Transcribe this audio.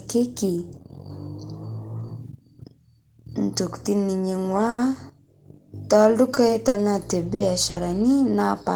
naalakikei ntokiting ninyangua tooldukai tenaa te biasharani